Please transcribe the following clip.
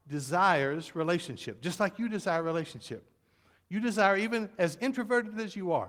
desires relationship, just like you desire relationship. You desire, even as introverted as you are,